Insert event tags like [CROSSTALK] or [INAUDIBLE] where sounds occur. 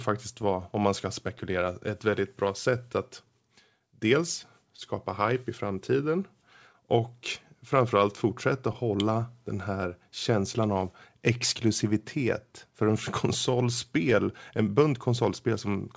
faktiskt vara, om man ska spekulera, ett väldigt bra sätt att dels skapa hype i framtiden och framförallt fortsätta hålla den här känslan av exklusivitet för en [LAUGHS] konsolspel, en bunt konsolspel som